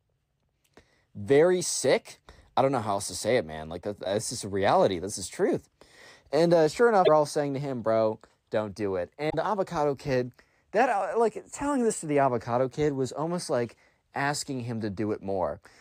very sick. I don't know how else to say it, man. Like, this is reality. This is truth. And uh, sure enough, they're all saying to him, bro, don't do it. And the avocado kid, that, uh, like, telling this to the avocado kid was almost like asking him to do it more.